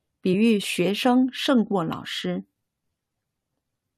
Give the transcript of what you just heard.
比喻学生胜过老师。